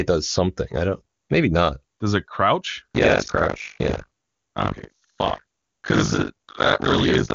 it does something. I don't, maybe not. Does it crouch? Yeah, it's crouch. Yeah. Okay, fuck. Because that really is the